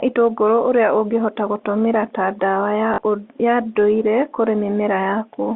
itũngũrũ ũrĩa ũngĩhota gũtũmĩra ta ndawa ya ndũire kũrĩ mĩmera yaku.